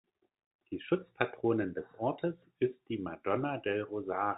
Die Schutzpatronin des Ortes ist die "Madonna del Rosario".